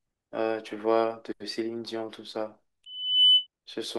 euh, tu vois, de Céline Dion, tout ça. Ce sont